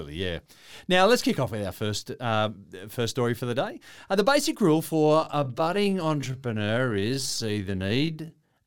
yeah. Now, let's kick off with our first, uh, first story for the day. Uh, the basic rule for a budding entrepreneur is see the need